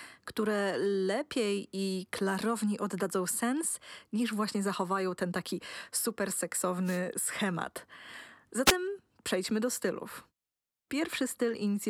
które lepiej i klarowniej oddadzą sens, niż właśnie zachowają ten taki super seksowny schemat. Zatem przejdźmy do stylów. Pierwszy styl inicjowania